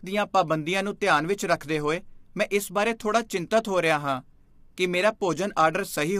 ਦੀਆਂ ਪਾਬੰਦੀਆਂ ਨੂੰ ਧਿਆਨ ਵਿੱਚ ਰੱਖਦੇ ਹੋਏ, ਮੈਂ ਇਸ ਬਾਰੇ ਥੋੜਾ ਚਿੰਤਿਤ ਹੋ ਰਿਹਾ ਹਾਂ ਕਿ ਮੇਰਾ ਭੋਜਨ ਆਰਡਰ ਸਹੀ